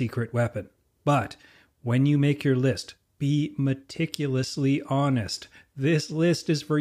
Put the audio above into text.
secret weapon. But when you make your list, be meticulously honest. This list is for